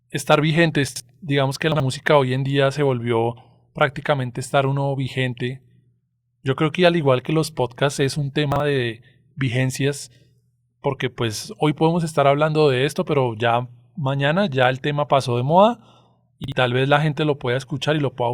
estar vigentes. Digamos que la música hoy en día se volvió prácticamente estar uno vigente. Yo creo que al igual que los podcasts es un tema de vigencias porque pues hoy podemos estar hablando de esto, pero ya mañana ya el tema pasó de moda y tal vez la gente lo pueda escuchar y lo pueda